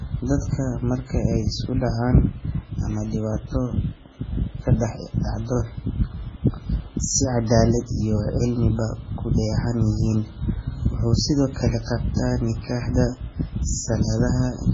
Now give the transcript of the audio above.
dadka marka ay isku dhacaan ama dhibaato ka dhex dhacdo si cadaalad iyo cilmiba ku dheehan yihiin. Wuxuu sidoo kale qabtaa nikaxyada, salaadaha